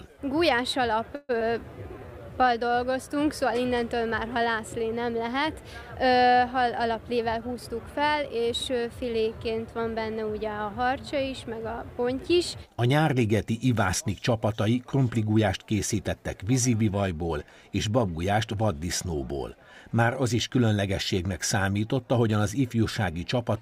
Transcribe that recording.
Gulyás alap hal dolgoztunk, szóval innentől már halászlé nem lehet. Hal alaplével húztuk fel, és filéként van benne ugye a harcsa is, meg a ponty is. A nyárligeti ivásznik csapatai krumpligújást készítettek vízivivajból és babgulyást vaddisznóból. Már az is különlegességnek számította, hogyan az ifjúsági csapatuk